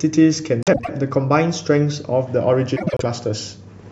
entities can tap the combined strengths of the original clusters